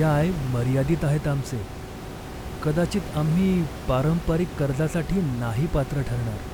पर्याय मर्यादित आहेत आमचे! कदाचित आम्ही पारंपरिक कर्जासाठी नाही पात्र ठरणार.